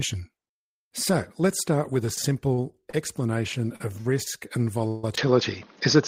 So let's start with a simple explanation of risk and volatility. Is it simply how